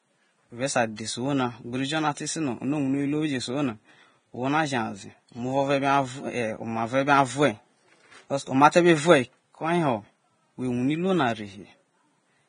Wovesa dhese owho na oghe du jono ate se no ono wune owe iruo a je se owho na re ha rue omate be rue koyeho who wune iruo na re he,